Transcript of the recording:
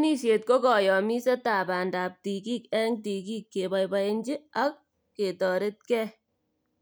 Katunisyet ko kayamisetab bandab tigik eng tigik, keboibochi ak ketoretkei.